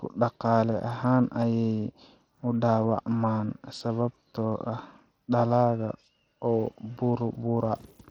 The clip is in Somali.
dhaqaale ahaan ayay u dhaawacmaan sababtoo ah dalagga oo burbura.